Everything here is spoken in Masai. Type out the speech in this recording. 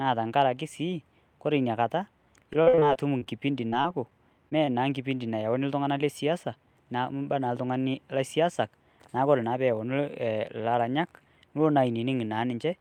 naa tankarake sii kore inia kata ilo naa atum inkipindi naaku menaa nkipindi nayauni iltung'anak lesiasa naa imba naa ltung'ani laisiasak naku ore naa peyauni ilaranyak nulo naa ainining naa ninche